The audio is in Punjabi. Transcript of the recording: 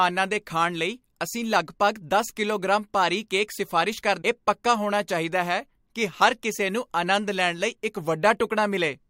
ਦੇ ਖਾਣ ਲਈ, ਅਸੀਂ ਲਗਭਗ ਦਸ ਕਿਲੋਗ੍ਰਾਮ ਭਾਰੀ ਕੇਕ ਸਿਫਾਰਸ਼ ਕਰਦੇ ਇਹ ਪੱਕਾ ਹੋਣਾ ਚਾਹੀਦਾ ਹੈ ਕੀ ਹਰ ਕਿਸੇ ਨੂੰ ਆਨੰਦ ਲੈਣ ਲਈ ਇੱਕ ਵੱਡਾ ਟੁਕੜਾ ਮਿਲੇ